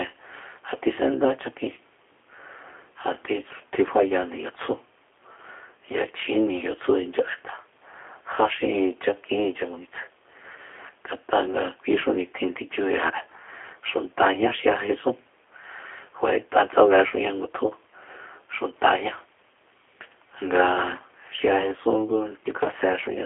ja tjis'endá chakin ja tjifaya niñutsjú yachjin niñutsjú inchya b'enda ja xi'in chakin inchya manguitsjae ngat'a kuixu nitjin tjichuyare xutaña xi ja jesún fa'et'atsabexuña ngutjú xutaña nga xi ja jesún ku ndiukasexuña